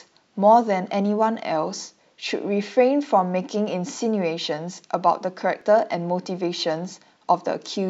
more than anyone else should refrain from making insinuations about the character and motivations of the